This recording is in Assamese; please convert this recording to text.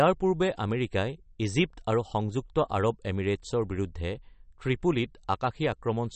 ইয়াৰ পূৰ্বে আমেৰিকাই ইজিপ্ত আৰু সংযুক্ত আৰব এমিৰেট্চৰ বিৰুদ্ধে ত্ৰিপোলীত আকাশী আক্ৰমণ